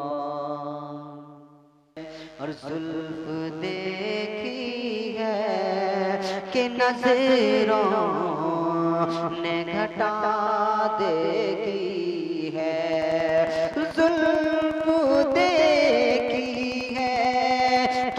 और जुल्फ देखी है कि नजरों ने घटा देखी है जुल्फ देखी है